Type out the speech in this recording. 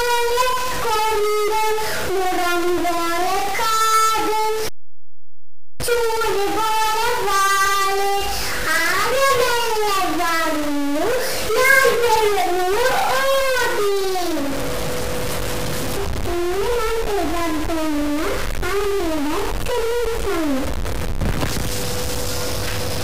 പോലെ കൊമ്പ് മുറം പോലെ കാത് ചൂല് പോലെ വാല് ആന മെല്ലെ വന്നു ഞാൻ ഭയന്നു ഓടി ഇന്ന് ഞാൻ എഴുതാൻ പോകുന്ന ആനയുടെ